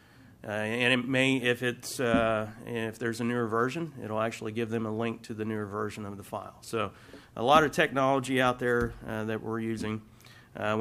Uh, and it may, if it's, uh, if there's a newer version, it'll actually give them a link to the newer version of the file. So a lot of technology out there uh, that we're using uh,